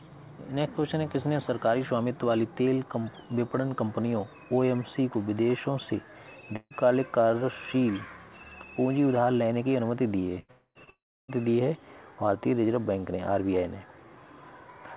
next question है किसने सरकारी स्वामित्व वाली तेल कम विपणन कंपनियों ओ को विदेशों से दीर्घकालिक कार्यशील पूंजी उधार लेने की अनुमति दी है अनुमति दी है भारतीय रिजर्व बैंक ने आर ने